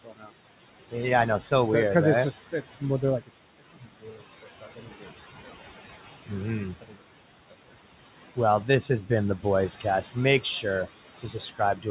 phone out. Yeah, I know. So weird. Because right? it's just it's more. They're like it's this isn't really a strip club, but it is really a strip club. Mm-hmm. But they just don't care. Well, this has been the Boyscast. Make sure to subscribe to our other